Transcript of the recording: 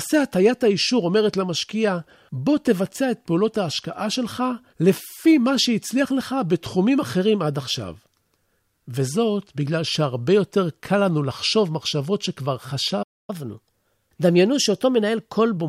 הטיית האישור אומרת למשקיע, בוא תבצע את פעולות ההשקעה שלך לפי מה שהצליח לך בתחומים אחרים עד עכשיו. וזאת בגלל שהרבה יותר קל לנו לחשוב מחשבות שכבר חשבנו. דמיינו שאותו מנהל כלבו